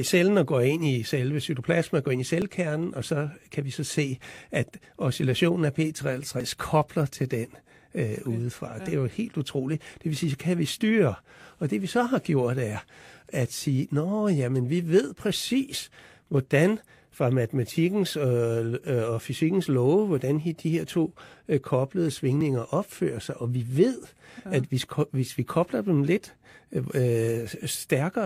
cellen og går ind i selve cytoplasma, går ind i cellekernen, og så kan vi så se, at oscillationen af P53 kobler til den øh, udefra. Ja. Det er jo helt utroligt. Det vil sige, så kan vi styre. Og det vi så har gjort er at sige, nå jamen, vi ved præcis, hvordan fra matematikkens øh, øh og fysikkens love, hvordan de her to øh, koblede svingninger opfører sig. Og vi ved, ja. at hvis, hvis vi kobler dem lidt øh, øh stærkere